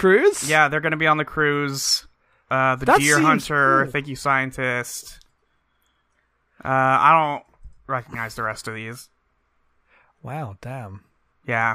cruise? Yeah, they're going to be on the cruise. Uh, the that Dear Hunter, cool. Thank You Scientist. Uh, I don't recognize the rest of these. Wow, damn. Yeah.